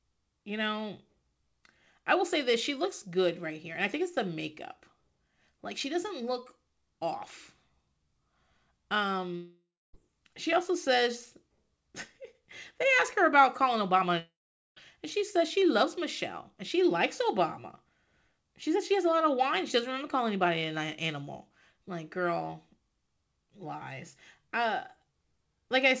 You know, I will say this, she looks good right here. And I think it's the makeup. Like she doesn't look off. Um she also says they ask her about calling Obama an and she says she loves Michelle and she likes Obama. She says she has a lot of wine. She doesn't remember calling anybody an animal. I'm like, girl, lies. Uh, like I